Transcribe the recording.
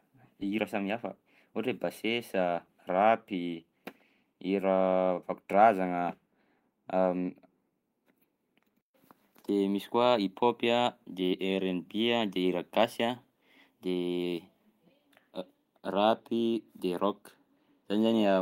hira samihafa. Ohatra hoe basesa, rapy, hira vako-drazagna de misy koa hip-hop a, de RNB a, de hira gasy a, de rapy, de rock. Zany zany